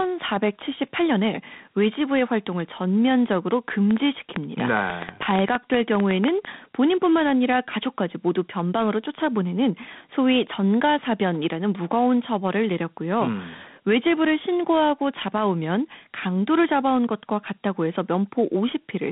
1478년에 외지부의 활동을 전면적으로 금지시킵니다. 네. 발각될 경우에는 본인뿐만 아니라 가족까지 모두 변방으로 쫓아보내는 소위 전가사변이라는 무거운 처벌을 내렸고요. 음. 외지부를 신고하고 잡아오면 강도를 잡아온 것과 같다고 해서 면포 50피를